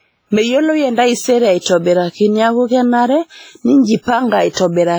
Meyioloi entasare aitobiraki, neeku kenare ninjipanga aitobiraki